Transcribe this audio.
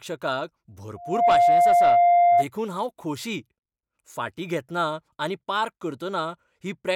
प्रशिक्षकाक भरपूर पाशियेंस आसा देखून हांव खोशी, फाटीं घेतना आनी पार्क करतना ही